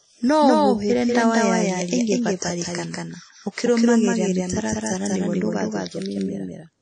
Noũhuhĩre dawa ya ria ĩngĩbatarĩkana ukĩrũmagĩrĩra mĩtaratara nĩguo ndũgathũkie mĩmera